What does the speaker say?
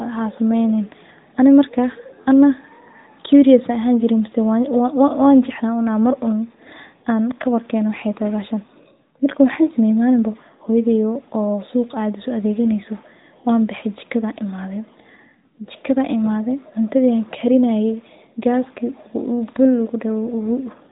hasameeynin anna markaa anna kibriyaysa ahaan jirin waan waa waan jecno una mar un aan ka warkeen waxxeeya taagaashan. Markuu waxaanu sameyn maalinbo hoydeyo oo suuqa aadisu adeeganeysu. Waan bixi jikada imaaday. Jikada imaaday cuntadii aan karin ayay gas kii u bul ugu dhaw